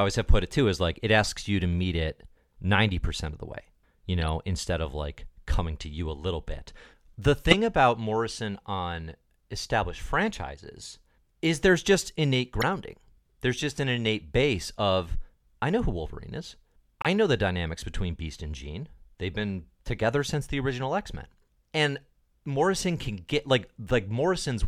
always have put it too is like it asks you to meet it 90% of the way, you know, instead of like coming to you a little bit. The thing about Morrison on established franchises is there's just innate grounding. There's just an innate base of I know who Wolverine is. I know the dynamics between Beast and Jean. They've been together since the original X-Men. And Morrison can get like like Morrison's